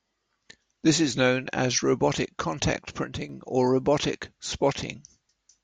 This is known as robotic contact printing or robotic spotting.